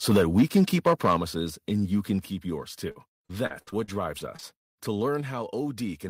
so that we can keep our promises and you can keep yours too. That's what drives us. To learn how OD can